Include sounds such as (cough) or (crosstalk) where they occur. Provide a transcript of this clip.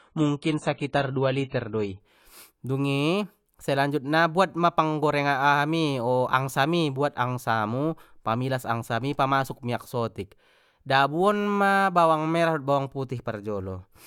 mungkin sakitar dua liter do i (noise) dungi selanjutna buat ma panggorengan aha mi o angsa mi buat angsa mu pamilas angsa mi pamilas miak sotik dabuon ma bawang merah dot bawang putih parjolo